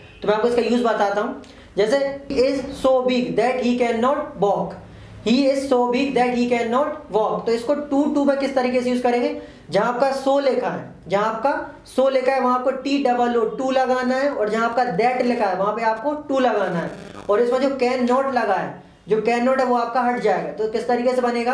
तो मैं आपको इसका यूज बताता हूँ जैसे is so big that he can not walk he is so big that he can not walk तो इसको टू टू में किस तरीके से यूज करेंगे जहां आपका सो लिखा है जहां आपका सो लिखा है वहां आपको टी डबल ओ टू लगाना है और जहां आपका दैट लिखा है वहां पे आपको टू लगाना है और इसमें जो कैन नॉट लगा है जो कैन नॉट है वो आपका हट जाएगा तो किस तरीके से बनेगा